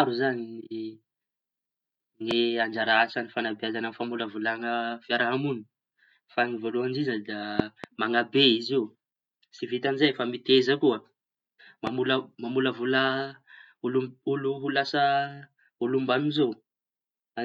zañy ny ny anjara asañy fanabeazaña amy famolavolaña fiaraha-moniña. Fa ny voalohañy indrindra da mañabe izy io. Tsy vitan'izay fa miteza koa, mamola- mamolavola olo olo ho lasa olomnaño zao;